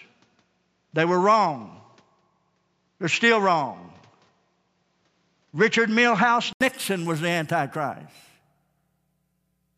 They were wrong. They're still wrong. Richard Milhous Nixon was the Antichrist.